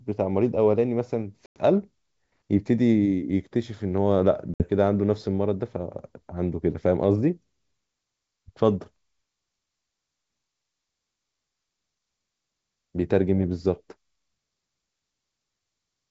بتاع مريض اولاني مثلا في القلب يبتدي يكتشف ان هو لا ده كده عنده نفس المرض ده فعنده كده فاهم قصدي اتفضل بيترجم لي بالظبط